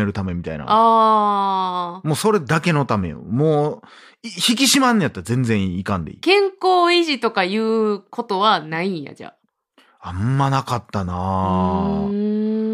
めるためみたいなあもうそれだけのためよもう引き締まんねやったら全然いかんでいい健康維持とかいうことはないんやじゃああんまなかったなあうー